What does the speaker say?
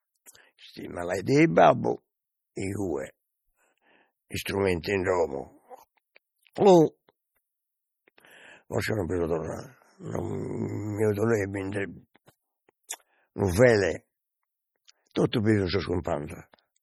s'immalaideit babbu igue istrumentu in domo posca non bi so torradu mi 'odoleit minde unu fele totu bi fin sos cumpanzos